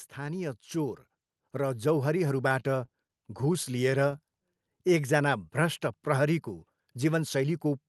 स्थानीय चोर र जौहरीहरूबाट घुस लिएर एकजना भ्रष्ट प्रहरीको जीवनशैलीको